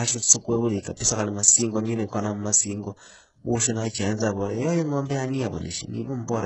usukue vulahi kapisa khali masingo niiva ikonaa mmasingo, woosho naachihenza avore. yoyo ing'ombe yaniha vuneshi. Niiwe umbole